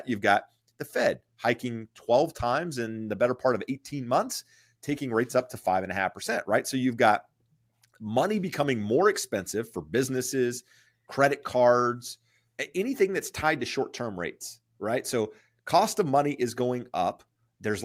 you've got the Fed hiking 12 times in the better part of 18 months taking rates up to 5.5%, right? So you've got money becoming more expensive for businesses, credit cards, anything that's tied to short term rates, right? So cost of money is going up. There's